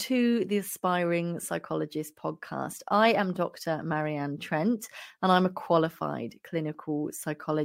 to the Aspiring Psychologist podcast. I am Dr. Marianne Trent and I'm a qualified clinical